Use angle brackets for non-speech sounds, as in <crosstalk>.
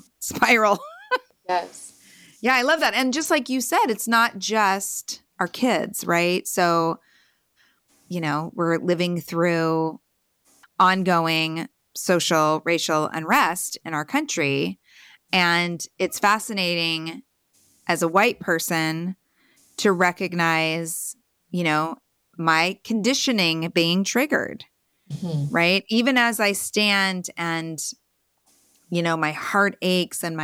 <laughs> spiral. yes. Yeah, I love that. And just like you said, it's not just our kids, right? So, you know, we're living through ongoing social, racial unrest in our country. And it's fascinating as a white person to recognize, you know, my conditioning being triggered hmm right? Even as I stand and, you know, my heart aches and my